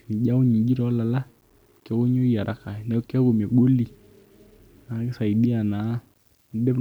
tenijo aony iji toolala keonyoi haraka neeku keku megoli. Naa kisaidia naa nigil